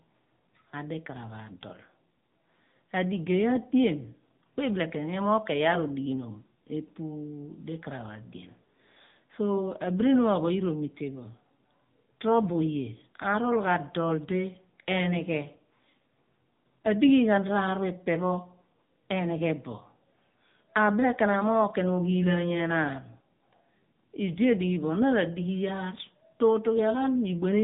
di kraph adul adigey a dien kui nighe keni epu di krap adul so amirini pho yira amilebo tro trobo oye arul ghan dol d enighe odighi ghan rarar o epe pho enighebo abile ken moor oghilaanu enaan idi edighibo oye ra dighi iyaar a lehe mi bue naan